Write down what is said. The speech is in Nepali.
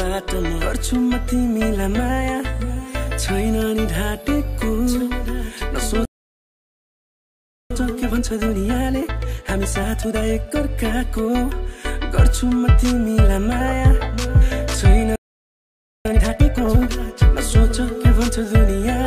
बाटोमा गर्छु म तिमीलाई माया भन्छ दुनियाँले हामी साथ हुँदा एक अर्काको गर्छु म तिमीलाई माया छैन नि ढाँटेको सोच के भन्छ दुनियाँले